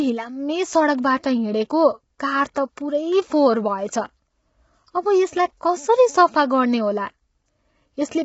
हिलाम्मे सडकबाट हिँडेको कार त पुरै फोहोर भएछ। अब यसलाई कसरी सफा गर्ने होला? यसले